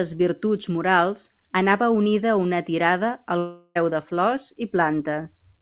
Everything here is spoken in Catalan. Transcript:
virtuts morals anava unida una tirada conreu de flors i plantes.